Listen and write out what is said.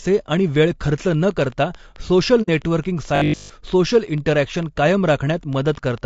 पैसे आणि वेळ खर्च न करता social networking sites social interaction कायम राखण्यात मदत करतात.